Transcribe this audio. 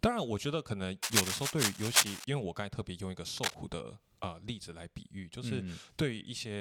当然，我觉得可能有的时候，对于尤其因为我刚才特别用一个受苦的啊例子来比喻，就是对于一些